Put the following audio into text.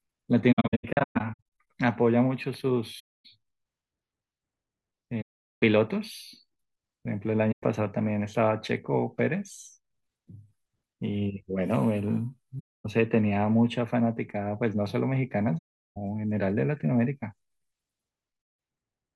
Latinoamérica apoya mucho sus, eh, pilotos. Por ejemplo, el año pasado también estaba Checo Pérez y bueno, él, no sé, tenía mucha fanaticada, pues no solo mexicana, sino en general de Latinoamérica.